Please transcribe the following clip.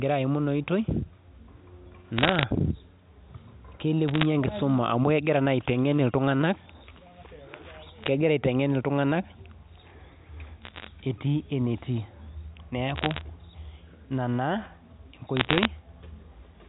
egira aim inaoitoi na kilepunye enkisuma amu kegira aitengen ltunganak etii enetii neaku ina na enkoitoi